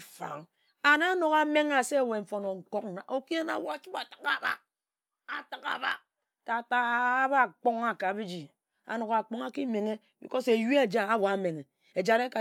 fang. And a nok amengha se we mfone ntok na, na nong a ki chibe atagha abak atagha abak ta-ta-ta-ah ahba kpong-ah ka biji. A nok akpong-ah, aki menghe ka eyu eja ahbo amenghe, ejat ekat